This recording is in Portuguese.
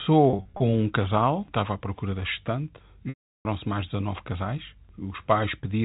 começou com um casal, estava à procura da gestante, juntaram-se mais 19 casais. Os pais